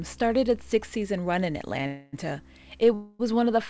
started its six season run in Atlanta, it was one of the